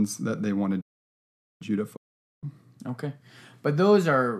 that they wanted you to on. Okay. But those are